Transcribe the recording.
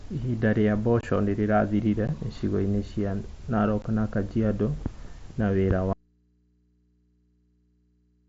Ihinda rĩa mboco nĩrĩrathirire ĩcigo-inĩ nyingĩ cia Narok na Kajiado na wĩra wa